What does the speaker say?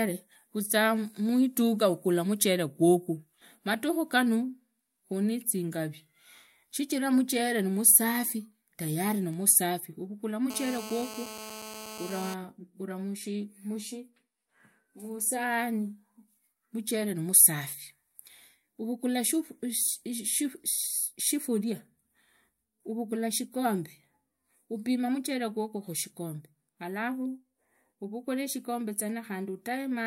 uzaa mwidhuka uzaa uguva muchere gwogwo matukha gana khuri na zikari khijiraa muchere nimusafi. tayari nimusafi uvugura mucheree gwogwo uvaa musahani mucheree nimusafi. uvuguru shifuria. uvugula shikombe. upima muchere gwogwo mushikombe. alafu uvugure shikombe zana khandi udae